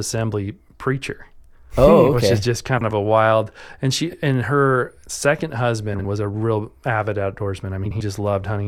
Assembly preacher. Oh, okay. which is just kind of a wild. And she and her second husband was a real avid outdoorsman. I mean, he just loved hunting